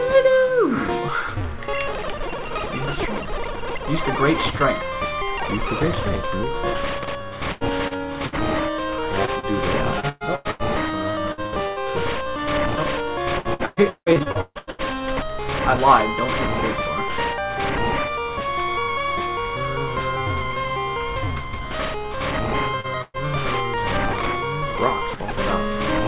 Use the strength. Use the great strength. Use the great strength, do that. Oh, oh, oh, oh, hit spacebar. I lied, don't hit spacebar.